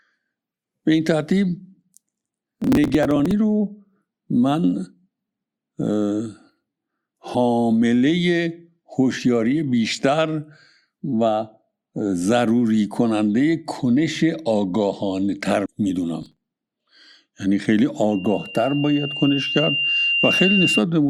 به این ترتیب نگرانی رو من حامله هوشیاری بیشتر و ضروری کننده کنش آگاهانه تر میدونم یعنی خیلی آگاهتر باید کنش کرد و خیلی نسبت به